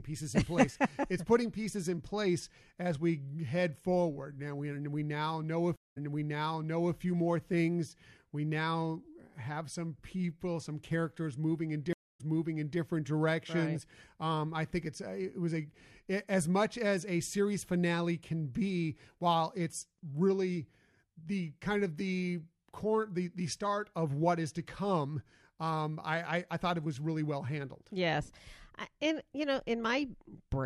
pieces in place. it's putting pieces in place as we head forward. Now we we now know a few more things. We now have some people, some characters moving in different directions. Right. Um, I think it's it was a as much as a series finale can be, while it's really the kind of the core the the start of what is to come. Um, I, I, I thought it was really well handled. Yes, I, and you know, in my